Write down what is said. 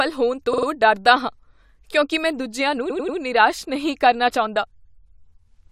ਹੋਣ ਤੋਂ ਡਰਦਾ ਹਾਂ ਕਿਉਂਕਿ ਮੈਂ ਦੂਜਿਆਂ ਨੂੰ ਨਿਰਾਸ਼ ਨਹੀਂ ਕਰਨਾ ਚਾਹੁੰਦਾ।